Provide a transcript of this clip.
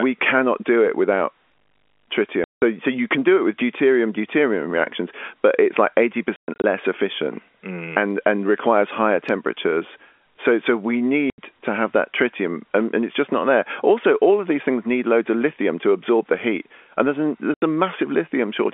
we cannot do it without tritium. So so you can do it with deuterium deuterium reactions, but it's like eighty percent less efficient mm. and and requires higher temperatures so, so we need to have that tritium, and, um, and, it's just not there. Also, all of these things need loads of lithium to absorb the heat, and there's an, there's a massive lithium shortage